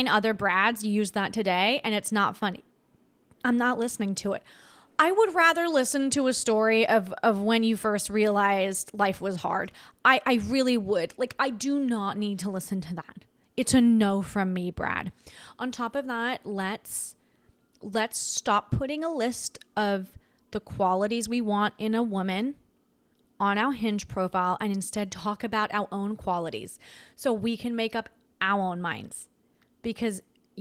other Brads use that today, and it's not funny. I'm not listening to it. I would rather listen to a story of of when you first realized life was hard. I I really would. Like I do not need to listen to that. It's a no from me, Brad. On top of that, let's let's stop putting a list of the qualities we want in a woman on our hinge profile and instead talk about our own qualities so we can make up our own minds. Because